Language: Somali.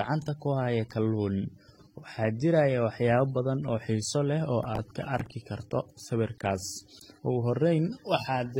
gacanta ku haya kalluun, waxaa jiraya waxyaabo badan oo xiiso leh oo aad ka arki karto sawirkaas. Ugu horreyn, waxaa